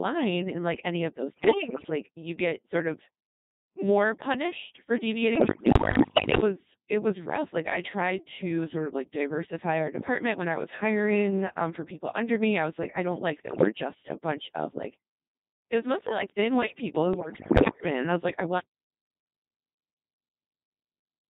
line in like any of those things, like you get sort of more punished for deviating from the norm and it was it was rough like i tried to sort of like diversify our department when i was hiring um, for people under me i was like i don't like that we're just a bunch of like it was mostly like thin white people who worked in our department and i was like i want